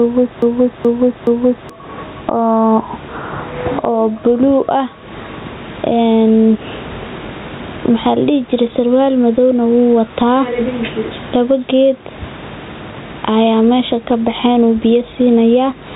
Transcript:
oo bulug ah ee sarwal madowna uu wataa ,laba geed aya mesha kabahen u biyo sinaya.